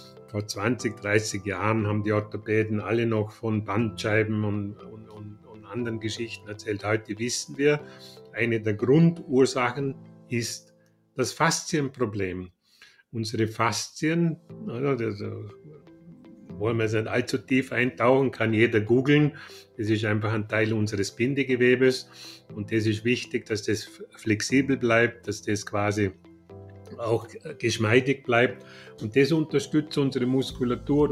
Vor 20, 30 Jahren haben die Orthopäden alle noch von Bandscheiben und, und, und, und anderen Geschichten erzählt. Heute wissen wir, eine der Grundursachen ist das Faszienproblem. Unsere Faszien, also wollen wir es nicht allzu tief eintauchen, kann jeder googeln. Das ist einfach ein Teil unseres Bindegewebes und das ist wichtig, dass das flexibel bleibt, dass das quasi auch äh, geschmeidig bleibt. Und das unterstützt unsere Muskulatur,